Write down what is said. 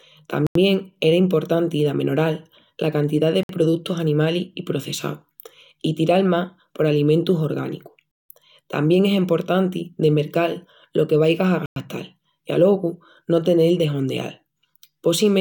Tamién era emportanti d'amenoral la cantidá de produtus animalis i processaus, i tiral más por alimentus orgánicus. Tamién es emportanti de mercal lo que vaigas a gastal i alogu no tenel de hondeal, possimenti